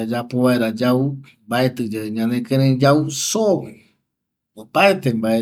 yayapovaera yau mbaetiye yandequirei yau zo opaete